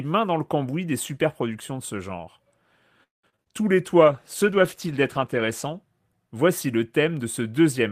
mains dans le cambouis des superproductions de ce genre. Tous les toits se doivent-ils d'être intéressants Voici le thème de ce deuxième